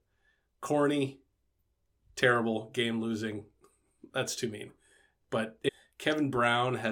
Corny, terrible, game losing. That's too mean. But Kevin Brown had